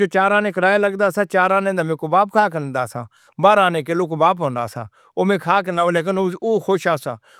دو چار آنے کرایا لگدا سا، چار آنے نا میں کباب کھا کھندا سا۔ بارہ آنے کلو کباب ہوندا سا۔ او میں کھا کے نا، لیکن میں خوش آ ساں۔